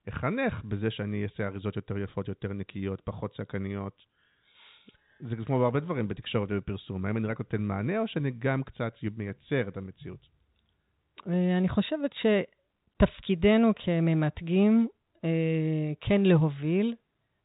אחנך בזה שאני אעשה אריזות יותר יפות, יותר נקיות, פחות סכניות. זה כמו בהרבה דברים בתקשורת ובפרסום, האם אני רק נותן מענה או שאני גם קצת מייצר את המציאות? אה, אני חושבת שתפקידנו כממתגים אה, כן להוביל,